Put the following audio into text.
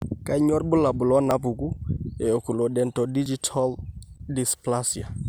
Kainyio irbulabul onaapuku eOculodentodigital dysplasia?